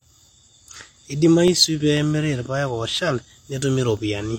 eidimayu sii pee emirri irpaek ooshal nitum iropiyiani